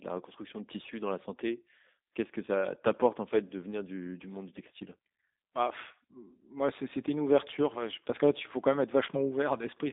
la reconstruction de tissus dans la santé Qu'est-ce que ça t'apporte en fait de venir du, monde du textile bah, moi, c'était une ouverture. Parce qu'en fait, il faut quand même être vachement ouvert d'esprit